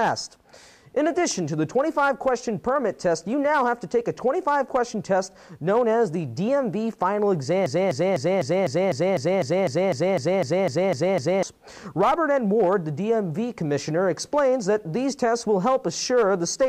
fast. In addition to the 25 question permit test, you now have to take a 25 question test known as the DMV Final Exam. Robert N. Ward, the DMV Commissioner, explains that these tests will help assure the state